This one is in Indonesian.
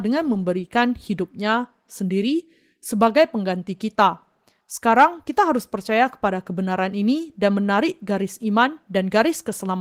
dengan memberikan hidupnya sendiri sebagai pengganti kita. Sekarang kita harus percaya kepada kebenaran ini dan menarik garis iman dan garis keselamatan